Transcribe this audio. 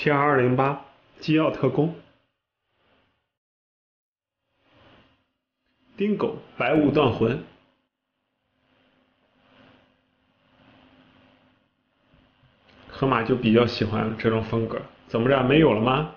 ，SPR208 基奥特工丁狗白雾断魂，河马就比较喜欢这种风格。怎么着没有了吗？